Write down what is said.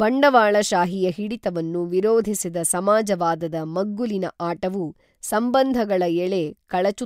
ಬಂಡವಾಳಶಾಹಿಯ ಹಿಡಿತವನ್ನು ವಿರೋಧಿಸಿದ ಸಮಾಜವಾದದ ಮಗ್ಗುಲಿನ ಆಟವೂ ಸಂಬಂಧಗಳ ಎಳೆ